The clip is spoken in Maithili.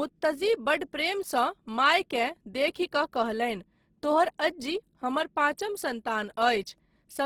मुत्तज्जी बड़ प्रेमसँ मायकेँ देखि कऽ कहलनि, तोहर अज्जी हमर पाँचिम सन्तान अछि,